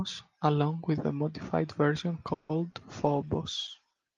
along with the modified version called Phobos.